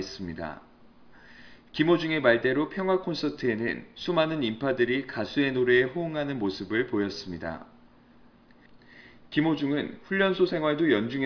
말했습니다. 김호중의 말대로 평화 콘서트에는 수많은 인파들이 가수의 노래에 호응하는 모습을 보였습니다. 김호중은 훈련소 생활도 연중에서